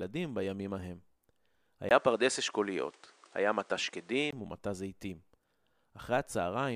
הילדים בימים ההם. היה פרדס אשכוליות, היה מטע שקדים ומטע זיתים. אחרי הצהריים,